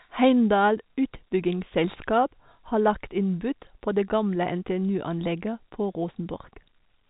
Heimdal utbyggingsselskap har lagt inn bud på det gamle NTNU-anlegget på Rosenborg.